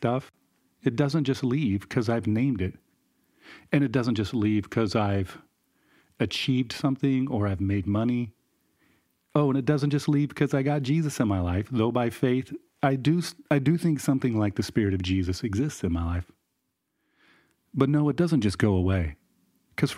stuff it doesn't just leave because I've named it. And it doesn't just leave because I've achieved something or I've made money. Oh, and it doesn't just leave because I got Jesus in my life, though by faith I do I do think something like the spirit of Jesus exists in my life. But no, it doesn't just go away. Cuz for